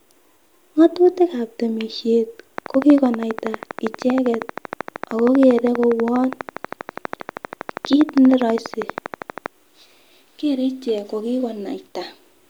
ngotutikab temishet ko kikonaita icheket ako kere kouwon kit neroisi kere ichek ko kikonaita